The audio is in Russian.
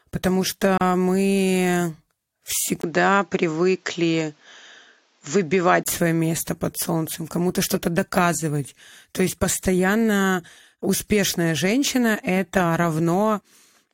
Потому что мы всегда привыкли выбивать свое место под солнцем, кому-то что-то доказывать. То есть постоянно успешная женщина — это равно